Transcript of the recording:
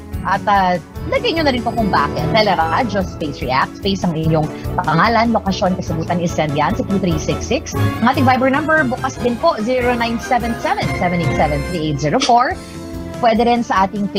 at uh, lagay nyo na rin po kung bakit. Teleradyo, Space React, Space ang inyong pangalan, lokasyon, kasagutan, isend yan sa 2366. Ang ating Viber number, bukas din po, 0977 787 Pwede rin sa ating